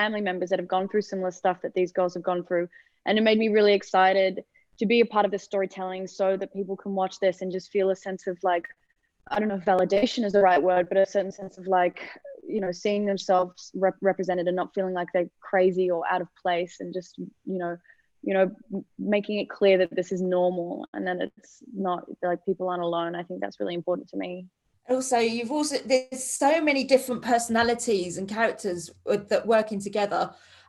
family members that have gone through similar stuff that these girls have gone through, and it made me really excited to be a part of the storytelling so that people can watch this and just feel a sense of like I don't know if validation is the right word, but a certain sense of like, you know, seeing themselves rep- represented and not feeling like they're crazy or out of place and just, you know, you know making it clear that this is normal and that it's not like people aren't alone i think that's really important to me also you've also there's so many different personalities and characters that working together